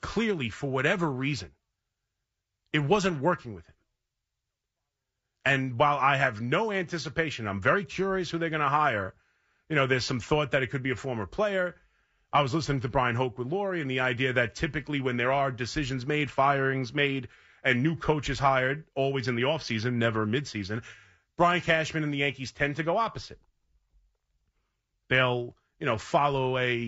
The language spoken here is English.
clearly for whatever reason, it wasn't working with him. And while I have no anticipation, I'm very curious who they're going to hire you know, there's some thought that it could be a former player. I was listening to Bryan Hoch with Laurie and the idea that typically when there are decisions made, firings made, and new coaches hired, always in the offseason, never midseason, Brian Cashman and the Yankees tend to go opposite. They'll, you know, follow a